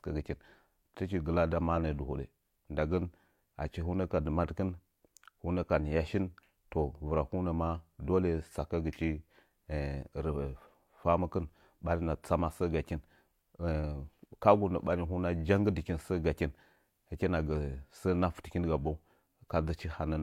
asɨkəgəkin tɨchi gɨla nda ma nji dɨhodə achi hunə ka dɨmadkɨn hunə ka nihyashin vɨrakunə ma tsakəgɨchi rə famɨkɨn ɓarinna tsama səə gakin kaagunə barin hanə jangɨ dɨkin hɨkina gə sə naftɨkinga ba ka dzɨchi hanən